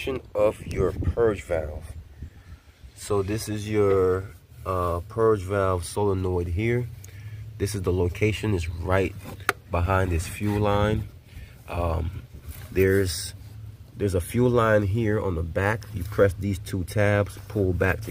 of your purge valve. So this is your uh, purge valve solenoid here. This is the location. It's right behind this fuel line. Um, there's there's a fuel line here on the back. You press these two tabs, pull back to